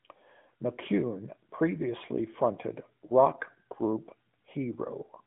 McKeown previously fronted rock group Hero.